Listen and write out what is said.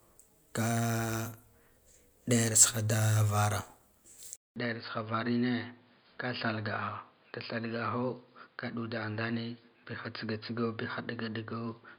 ka ɗiyar ha vara da dayarha bvarinne ka thalgaha da thalgaho le a ɗudaha ndane biha tɓiga tsiga biha ɗin ga ɗingo